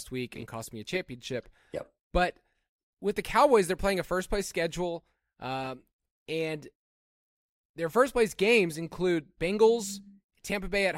week and cost me a championship. Yep. But with the Cowboys, they're playing a first place schedule, um, and their first place games include Bengals, Tampa Bay at